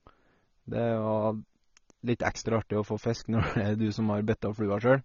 Det var litt ekstra artig å få fisk når det er du som har betta flua sjøl.